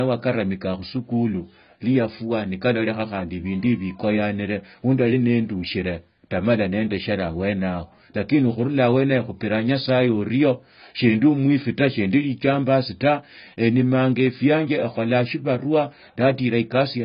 newa karamikha khusikulu iwa yarwa nikalolekha khandi oindi ibibikuyanire wu ndali nindushire ndamala nindeshera abwene yahoo lakini khurura obwene yahoo khupiraa nyagaye orio shindig omwifi ta shindig lijambasi ta enimanara viamu ekholonya shibarua ndaalila ekasi